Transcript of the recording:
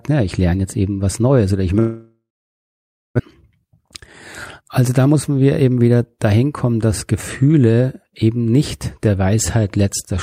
naja, ich lerne jetzt eben was Neues oder ich Also da müssen wir eben wieder dahin kommen, dass Gefühle eben nicht der Weisheit letzter